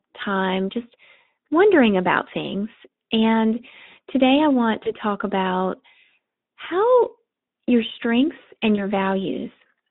time just wondering about things. And today I want to talk about how your strengths and your values,